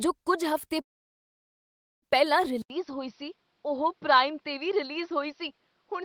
ਜੋ ਕੁੱਝ ਹਫ਼ਤੇ ਪਹਿਲਾਂ ਰਿਲੀਜ਼ ਹੋਈ ਸੀ, ਉਹ ਪ੍ਰਾਈਮ 'ਤੇ ਵੀ ਰਿਲੀਜ਼ ਹੋਈ ਸੀ! ਹੁਣ ਸਾਨੂੰ ਇਸ ਨੂੰ ਦੇਖਣ ਲਈ